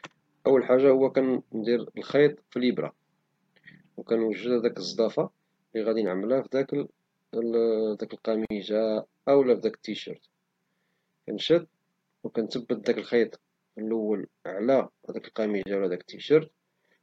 أول حاجة هو كندير الخيط في اليبرة وكنوجد هديك الصدفة لي غدي نعملها في داك القميجة أو في داك التيشيرت، كنشد وكنتبت داك الخيط الأول على داك القميجة أو التيشيرت